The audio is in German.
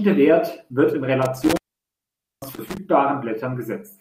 Wert wird in verfügbaren Blättern gesetzt.